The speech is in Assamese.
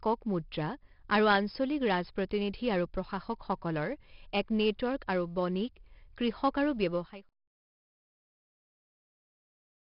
একক মুদ্ৰা, আৰু আঞ্চলিক ৰাজপ্ৰতিনিধি আৰু প্ৰশাসকসকলৰ এক নেটৱৰ্ক আৰু বণিক, কৃষক আৰু ব্যৱসায়ীসকলৰ বাবে অসামৰিক সেৱাই প্ৰদান কৰা